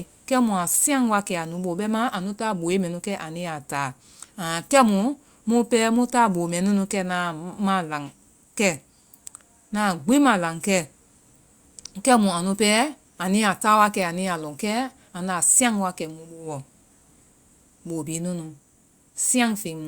Kɛ mua siaŋ wakɛ anu bo. Bɛma anu ta boe mɛnu kɛ anu ya ta. Aŋ kɛ mu, mu pɛ mu ta bo mɛ nunu na laŋ-kɛ. Na gbi malaŋ kɛ. Kɛmu anu pɛ, anu ya ta wakɛ anu ya lɔŋ. Kɛ anda siaŋ wakɛ mu bowɔ. Bo bi nunu. Siaŋ feŋ